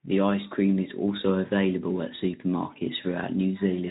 The Ice cream is also available at supermarkets throughout New Zealand